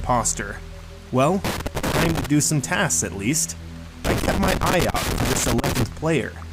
imposter. Well, time to do some tasks at least. I kept my eye out for this 11th player,